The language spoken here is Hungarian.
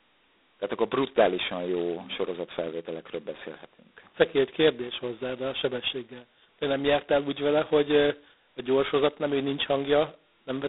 Tehát akkor brutálisan jó sorozatfelvételekről beszélhetünk. Szeki, egy kérdés hozzád a sebességgel te nem jártál úgy vele, hogy a gyorsozat nem ő nincs hangja, nem